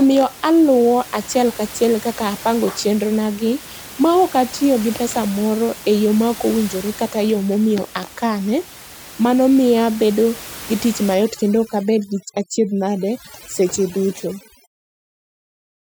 Omiyo aluwo achiel ka achiel, kaka apango chenro na gi, maok atiyo gi pesa moro e yoo ma ok owinjore, kata yoo momiyo akane. Mano miyo abedo gi tich mayot, kendo okabedgi achiedh nade seche duto.